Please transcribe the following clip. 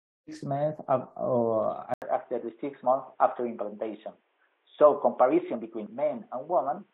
six months uh, after the six months after implantation. So comparison between men and women,